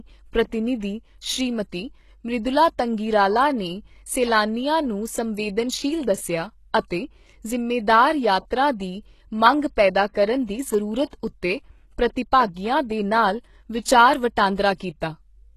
ਪ੍ਰਤੀਨਿਧੀ ਸ਼੍ਰੀਮਤੀ ਮ੍ਰਦੁਲਾ ਤੰਗਿਰਾਲਾ ਨੇ ਸੈਲਾਨੀਆਂ ਨੂੰ ਸੰਵੇਦਨਸ਼ੀਲ ਦੱਸਿਆ ਅਤੇ ਜ਼ਿੰਮੇਦਾਰ ਯਾਤਰਾ ਦੀ ਮੰਗ ਪੈਦਾ ਕਰਨ ਦੀ ਜ਼ਰੂਰਤ ਉੱਤੇ ਪ੍ਰਤੀਭਾਗੀਆਂ ਦੇ ਨਾਲ ਵਿਚਾਰ ਵਟਾਂਦਰਾ ਕੀਤਾ।